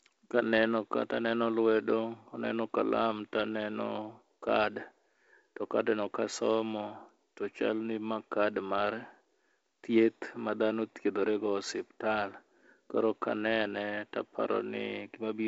Ka neno ka to aneno lwedo, aneno kalam to aneno card. To card no kasomo to chal ni ma card mar thieth, ma dhano thiedhorego e osiptal. Koro ka anene to aparoni, gima